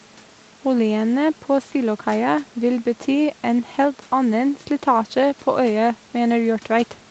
Boligene på Silokaia vil bety en helt annen slitasje på øya, mener Jortveit.